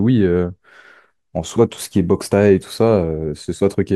oui, euh, en soi, tout ce qui est boxe thaï et tout ça, euh, ce soit truqué.